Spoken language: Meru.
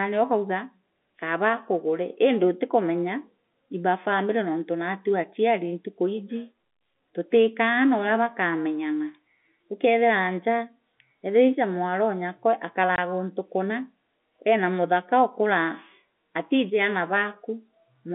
ukauga Kaaba aakugune indi utikuenya ii baa family nontu natwi achiari ntuku iiji tutikaa aana liria bakamenyana ukethia njaa ethia iija mwaronyakwa akaraa guntu kuna eena muthaka okuraa atiiji aana baku